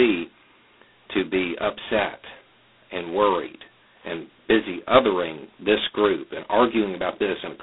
to be upset and worried and busy othering this group and arguing about this in a